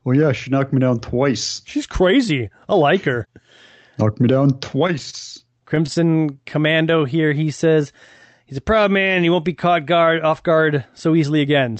oh yeah, she knocked me down twice. She's crazy. I like her. Knocked me down twice. Crimson Commando here, he says, he's a proud man. He won't be caught guard off guard so easily again.